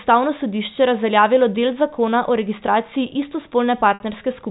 ustavno sodišče razveljavilo del zakona o registraciji istospolne partnerske